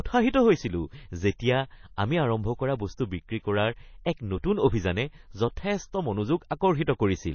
উৎসাহিত হৈছিলোঁ যেতিয়া আমি আৰম্ভ কৰা বস্তু বিক্ৰী কৰাৰ এক নতুন অভিযানে যথেষ্ট মনোযোগ আকৰ্ষিত কৰিছিল।